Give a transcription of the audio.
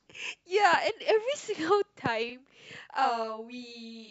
ya and every single time uh we